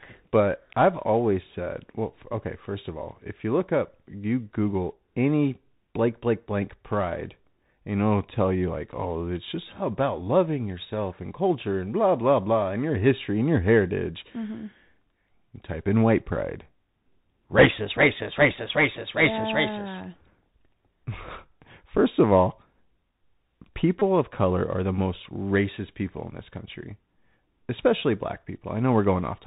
But I've always said, well, okay. First of all, if you look up, you Google any blank, blank, blank pride, and it'll tell you like, oh, it's just about loving yourself and culture and blah blah blah and your history and your heritage. Mm-hmm. You type in white pride. Racist, racist, racist, racist, racist, yeah. racist. First of all, people of color are the most racist people in this country. Especially black people. I know we're going off